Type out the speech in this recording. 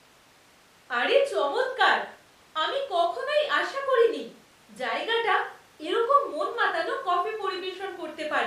আরে চমৎকার! আমি কখনই আশা করিনি জায়গাটা এরকম মন মাতানো কফি পরিবেশন করতে পারে।